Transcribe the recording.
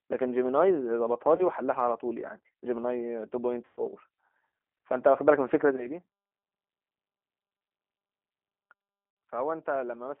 لكن جيميناي ضبطها وحلها على طول يعني جيميناي 2.4 فانت واخد بالك من فكره زي دي فهو انت لما مثلا